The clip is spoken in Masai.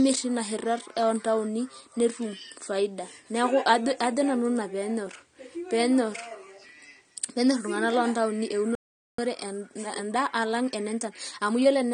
nemirr tina sheto oo ntaoni netum faida ajo nanu ina pee enyorr iltung'anak loontaoni enda alang' ene nchan amu ore